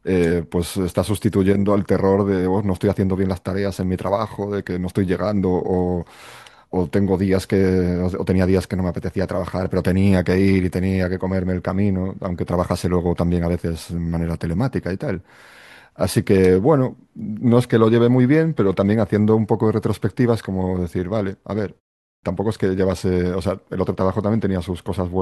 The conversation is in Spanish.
eh, pues está sustituyendo al terror de "Oh, no estoy haciendo bien las tareas en mi trabajo, de que no estoy llegando o, o tengo días que, o tenía días que no me apetecía trabajar, pero tenía que ir y tenía que comerme el camino, aunque trabajase luego también a veces de manera telemática y tal. Así que, bueno, no es que lo lleve muy bien, pero también haciendo un poco de retrospectivas, como decir, vale, a ver, tampoco es que llevase, o sea, el otro trabajo también tenía sus cosas